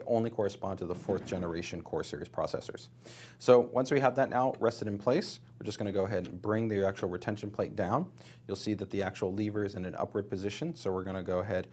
only correspond to the fourth generation Core series processors. So once we have that now rested in place, we're just going to go ahead and bring the actual retention plate down. You'll see that the actual lever is in an upward position. So we're going to go ahead